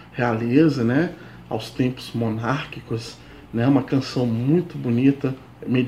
realeza, né? Aos tempos monárquicos, né? Uma canção muito bonita,